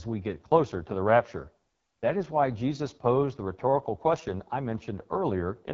we get closer to the rapture. That is why Jesus posed the rhetorical question I mentioned earlier in